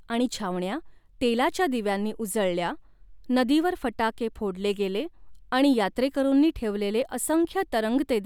आणि छावण्या तेलाच्या दिव्यांनी उजळल्या, नदीवर फटाके फोडले गेले आणि यात्रेकरूंनी ठेवलेले असंख्य तरंगते